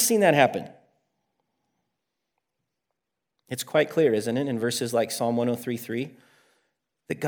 seen that happen? It's quite clear, isn't it, in verses like Psalm 103:3, that